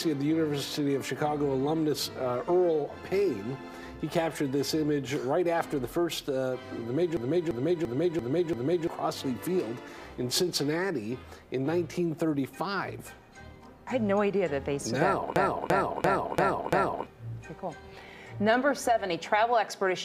of the University of Chicago alumnus uh, Earl Payne. He captured this image right after the first, uh, the Major Crosley Field in Cincinnati in 1935. I had no idea that they stood no. Okay, cool. Number seven, a travel expert is